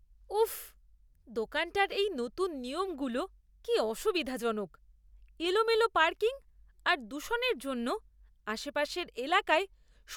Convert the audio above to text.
উফ্! দোকানটার এই নতুন নিয়মগুলো কি অসুবিধাজনক। এলোমেলো পার্কিং আর দূষণের জন্য আশপাশের এলাকায়